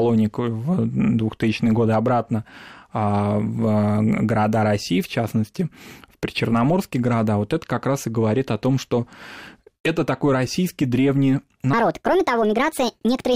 Салоника в 2000-е годы обратно а, в города России, в частности, в причерноморские города, вот это как раз и говорит о том, что это такой российский древний народ. Кроме того, миграция некоторая